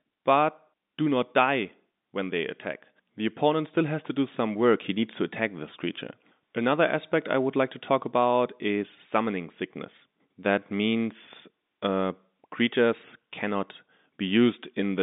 but do not die when they attack. The opponent still has to do some work, he needs to attack this creature. Another aspect I would like to talk about is summoning sickness. That means uh, creatures cannot be used in the